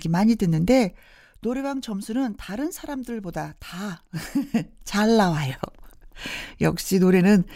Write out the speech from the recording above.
많이 듣는데 노래방 점수는 다른 사람들보다 다 잘 나와요. 역시 노래는